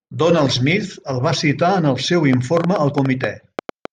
Donald Smith el va citar en el seu informe al Comitè.